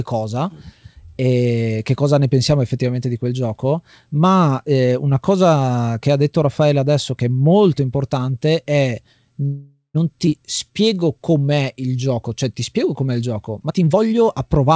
cosa e che cosa ne pensiamo effettivamente di quel gioco, ma eh, una cosa che ha detto Raffaele adesso che è molto importante è non ti spiego com'è il gioco, cioè ti spiego com'è il gioco, ma ti invoglio a